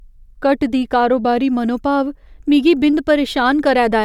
घटदी कारोबारी मनोभाव मिगी बिंद परेशान करै दा